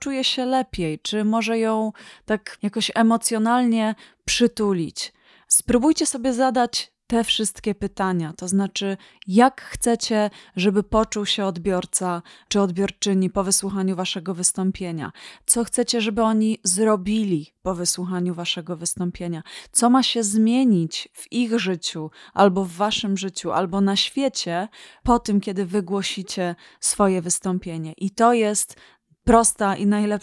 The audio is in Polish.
poczuje się lepiej, czy może ją tak jakoś emocjonalnie przytulić. Spróbujcie sobie zadać te wszystkie pytania, to znaczy, jak chcecie, żeby poczuł się odbiorca czy odbiorczyni po wysłuchaniu waszego wystąpienia, co chcecie, żeby oni zrobili po wysłuchaniu waszego wystąpienia, co ma się zmienić w ich życiu albo w waszym życiu, albo na świecie po tym, kiedy wygłosicie swoje wystąpienie. I to jest prosta i najlepsza